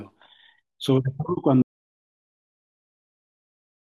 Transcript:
sobre todo cuando